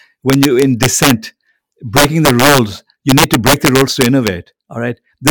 when you're in dissent breaking the rules. You need to break the rules to innovate. All right. This